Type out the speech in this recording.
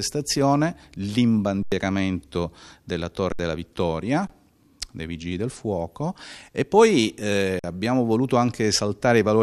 manifestazione, l'imbandieramento della Torre della Vittoria, dei Vigili del Fuoco e poi eh, abbiamo voluto anche saltare i valori